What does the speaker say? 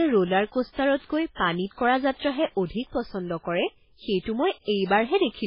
যে ৰোলাৰকোষ্টাৰতকৈ পানীত কৰা যাত্ৰাহে অধিক পছন্দ কৰে সেইটো মই এইবাৰহে